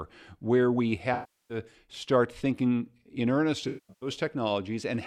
where we have start thinking in earnest about those technologies and